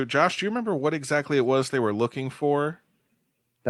Josh, do you remember what exactly it was they were looking for? The